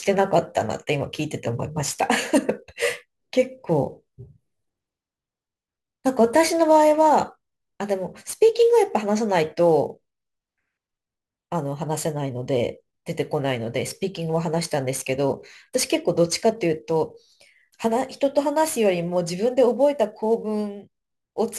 してなかったなって今聞いてて思いました。結構。なんか私の場合は、あ、でも、スピーキングはやっぱ話さないと、あの、話せないので、出てこないので、スピーキングは話したんですけど、私結構どっちかっていうと、話、人と話すよりも自分で覚えた構文を